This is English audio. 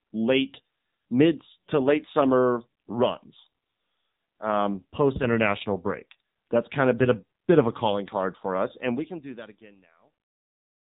late, mid to late summer runs, um, post international break. That's kind of been a bit of a calling card for us, and we can do that again now.